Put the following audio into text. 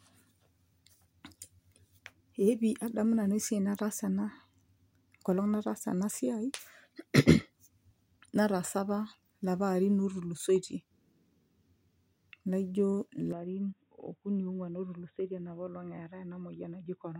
eepi adamu nanu esiai nataasa ena enkolong nataasa ena siai nataasa apa ilapa arin otulusoitie naijo ilarin okuni ong'uan otulusoitie enapolong eetae ena moyian naji